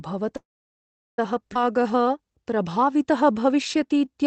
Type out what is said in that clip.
भवतः पृष्ठभागः प्रभावितः भविष्यतीत्यहं